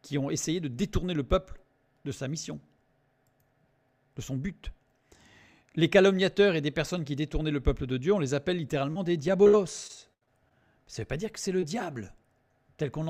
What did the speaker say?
qui ont essayé de détourner le peuple de sa mission de son but. Les calomniateurs et des personnes qui détournaient le peuple de Dieu, on les appelle littéralement des diabolos. Ça ne veut pas dire que c'est le diable, tel qu'on